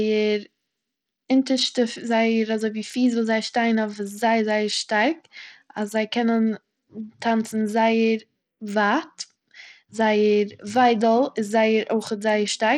זייער אינטערשטע זייער אזוי ווי פיס וואס זיי שטייען אויף איז זייער זייער שטארק אז זיי קענען טאנצען זייער ווייט, זייער וויידל איז זייער אויכעט זייער שטארק